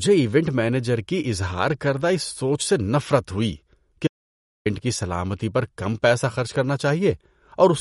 event manager کی اظہار کردہ اس سوچ سے نفرت ہوئی کہ ایونٹ کی سلامتی پر کم یپسہ خرچ کرنا چاہیے اور اس